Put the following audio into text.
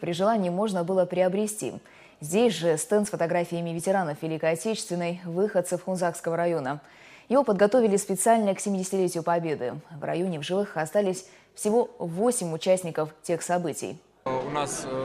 при желании можно было приобрести. Здесь же стенд с фотографиями ветеранов Великой Отечественной, выходцев Хунзакского района. Его подготовили специально к 70-летию Победы. В районе в жилых остались всего 8 участников тех событий. У нас